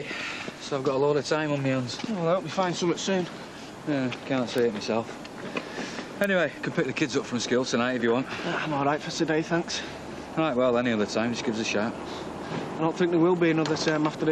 So I've got a lot of time on my hands. Oh, well, I hope we find something soon. Yeah, can't say it myself. Anyway, can pick the kids up from school tonight if you want. Ah, I'm all right for today, thanks. All right, well, any other time, just give us a shout. I don't think there will be another term after